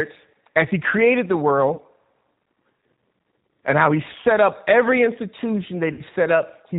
as he created the world and how he set up every institution that set up, he